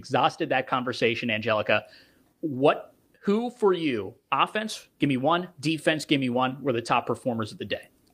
exhausted that conversation, Anjelica. What, who for you, offense, give me one, defense, give me one, were the top performers of the day?